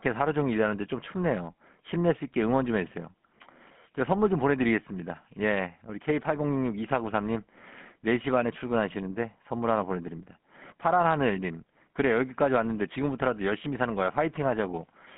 밖에서 하루 종일 일하는데 좀 춥네요. 힘낼 수 있게 응원 좀 해주세요. 저 선물 좀 보내드리겠습니다. 예. 우리 K80662493님, 4시 반에 출근하시는데 선물 하나 보내드립니다. 파란 하늘님, 그래, 여기까지 왔는데 지금부터라도 열심히 사는 거야. 파이팅 하자고.